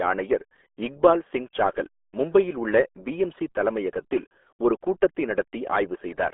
ஆணையர் இக்பால் சிங் சாஹல் மும்பையில் உள்ள பிஎம்சி தலைமையகத்தில் ஒரு கூட்டத்தை நடத்தி ஆய்வு செய்தார்.